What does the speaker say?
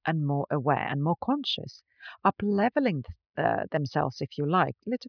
and more aware and more conscious, up leveling th- uh, themselves, if you like, a little